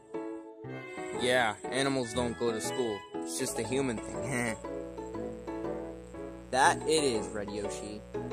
Yeah, animals don't go to school. It's just a human thing. that it is, Red Yoshi.